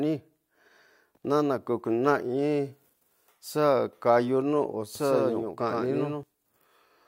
ñona kuyñi xa kayinu oxa ñu kagninu.